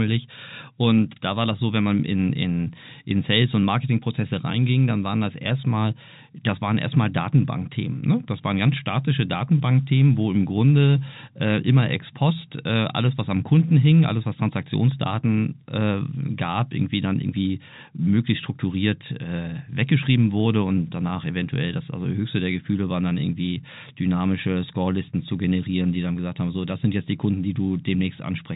bummelig und da war das so, wenn man in, in, in Sales- und Marketingprozesse reinging, dann waren das erstmal, das waren erstmal Datenbankthemen. Ne? Das waren ganz statische Datenbankthemen, wo im Grunde äh, immer ex post äh, alles, was am Kunden hing, alles, was Transaktionsdaten äh, gab, irgendwie dann irgendwie möglichst strukturiert äh, weggeschrieben wurde und danach eventuell, das also höchste der Gefühle waren dann irgendwie dynamische Scorelisten zu generieren, die dann gesagt gesagt haben, so, das sind jetzt die Kunden, die du demnächst ansprechen